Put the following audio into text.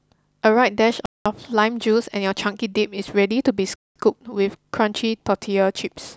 a right dash of lime juice and your chunky dip is ready to be scooped with crunchy tortilla chips